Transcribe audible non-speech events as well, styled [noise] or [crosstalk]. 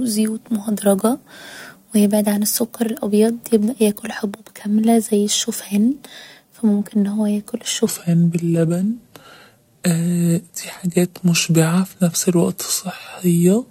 زيوت مهدرجة و يبعد عن السكر الأبيض يبدأ يأكل حبوب كاملة زي الشوفان فممكن أن هو يأكل الشوفان باللبن [hesitation] دي حاجات مشبعة و في نفس الوقت صحية